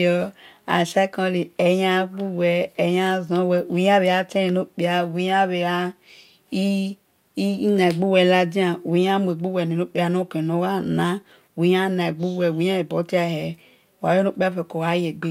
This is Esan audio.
rio and secondly bhi ya ti-hen nenokpia wi-ya mue gbuwe nenokphia no commonu wi-yu nu-gbowe wabhe no kpia feko gho sue gbe